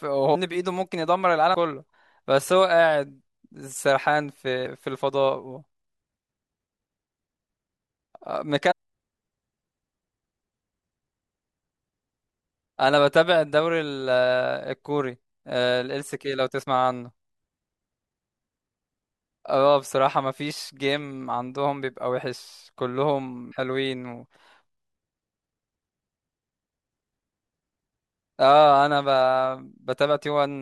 هو ان بايده ممكن يدمر العالم كله بس هو قاعد سرحان في في الفضاء مكسل انا بتابع الدوري ال- الكوري آه، ال سي لو تسمع عنه اه بصراحة ما فيش جيم عندهم بيبقى وحش كلهم حلوين و... اه انا ب... بتابع تي 1